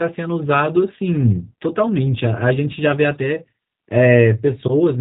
estar sendo usado assim, totalmente. A, a gente já vê até é, pessoas,